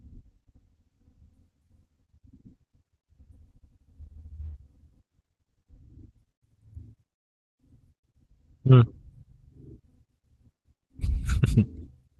أمم.